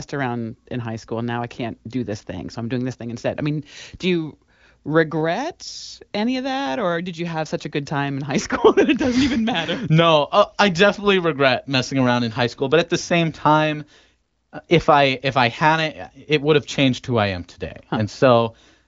around in high school, and now I can't do this thing, so I'm doing this thing instead. I mean, do you regret any of that, or did you have such a good time in high school that it doesn't even matter? no, uh, I definitely regret messing around in high school, but at the same time, uh, if I if I hadn't, uh, it would have changed who I am today, huh. and so.